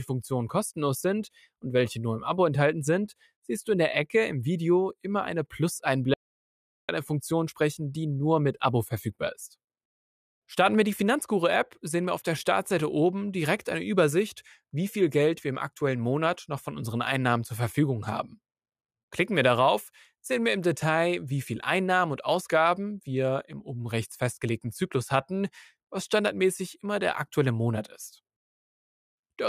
Funktionen kostenlos sind und welche nur im Abo enthalten sind, siehst du in der Ecke im Video immer eine Plus-Einblendung, eine Funktion sprechen, die nur mit Abo verfügbar ist. Starten wir die Finanzguru-App, sehen wir auf der Startseite oben direkt eine Übersicht, wie viel Geld wir im aktuellen Monat noch von unseren Einnahmen zur Verfügung haben. Klicken wir darauf, sehen wir im Detail, wie viel Einnahmen und Ausgaben wir im oben rechts festgelegten Zyklus hatten, was standardmäßig immer der aktuelle Monat ist. Dort